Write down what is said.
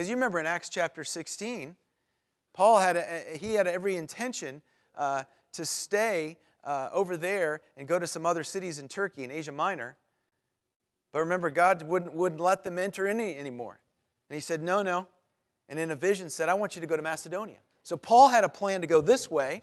Because you remember in Acts chapter 16, Paul had a, he had every intention uh, to stay uh, over there and go to some other cities in Turkey in Asia Minor. But remember, God wouldn't, wouldn't let them enter any anymore. And he said, No, no. And in a vision said, I want you to go to Macedonia. So Paul had a plan to go this way.